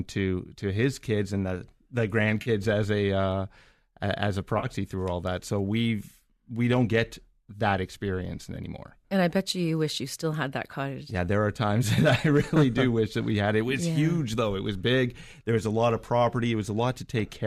to to his kids and the the grandkids as a uh, as a proxy through all that. So we've we don't get that experience anymore. And I bet you you wish you still had that cottage. Yeah, there are times that I really do wish that we had it. was yeah. huge though. It was big. There was a lot of property. It was a lot to take care